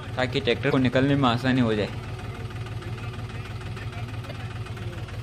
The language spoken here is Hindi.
ताकि ट्रैक्टर को निकलने में आसानी हो जाए